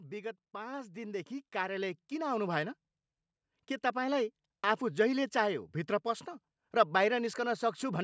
विगत पाँच दिनदेखि कार्यालय किन आउनुभएन? के तपाईँलाई आफू जहिले चाहे भित्र पस्न र बाहिर निस्कन सक्छु